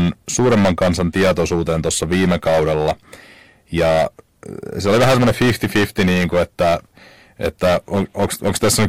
suuremman kansan tietoisuuteen tuossa viime kaudella. Ja se oli vähän semmoinen 50-50, niin kuin, että – että on, onko tässä nyt